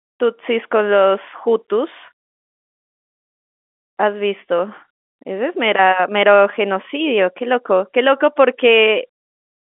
Tutsis con los Hutus, ¿has visto? Ese es mera, mero genocidio, qué loco, qué loco porque,